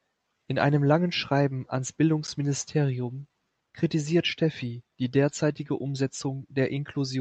In einem langen Schreiben ans Bildungsministerium kritisiert Steffi die derzeitige Umsetzung der Inklusion.